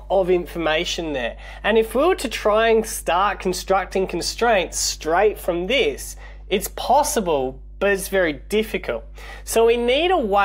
of information there, and if we were to try and start constructing constraints straight from this, it's possible, but it's very difficult. So we need a way